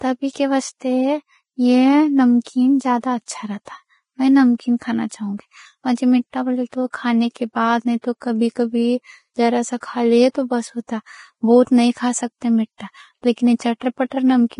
تب ہی کے واسطے یہ نمکین جیسے جیسے اچھا رہتا۔ میں نمکین کھانا چاہوں گی، مٹھا بولے تو کھانے کے بعد نہیں تو کبھی کبھی جیسے کھا لی تو بس ہوتا، بہت نہیں کھا سکتے۔ مٹھا چٹر پٹر نمکین